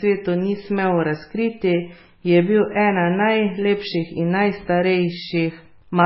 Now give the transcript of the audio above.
svetu ni smel razkriti, je bil ena najlepših in najstrašnejših